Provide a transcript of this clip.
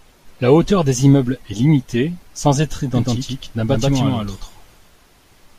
La hauteur des immeubles est limitée sans être identique d'un bâtiment à l'autre.